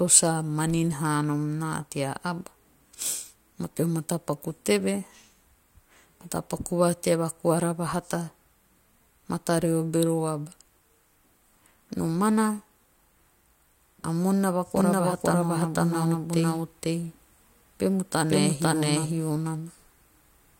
a manin haanom naa tea aba teo matapaku teve. o matapaku naa tea aba teo matapaku teve. o matapaku va tea vakoara vahata mata rio bero aba. Nomana, moon na vakoara